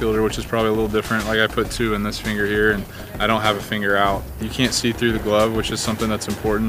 which is probably a little different. Like I put two in this finger here, and I don't have a finger out. You can't see through the glove, which is something that's important,